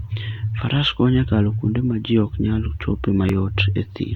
Faras konyo e kalo kuonde ma ji ok nyal chopoe mayot e thim.